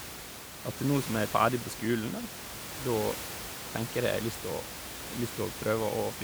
At nå som jeg ferdig på skolen, da, da tenker jeg jeg har lyst å lyst å prøve å